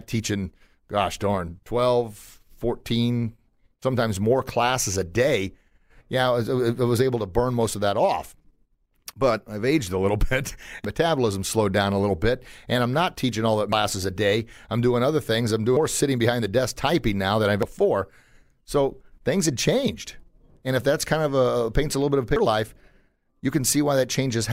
teaching, gosh darn, 12, 14, sometimes more classes a day. Yeah, I was, I was able to burn most of that off. But I've aged a little bit metabolism slowed down a little bit. And I'm not teaching all that classes a day. I'm doing other things. I'm doing more sitting behind the desk typing now than I've before. So things had changed. And if that's kind of a paints a little bit of a picture your life, you can see why that change has